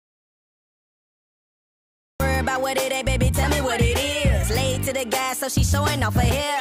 worry about what it is, baby, tell me what it is Laid to the guy, so she showing off her hair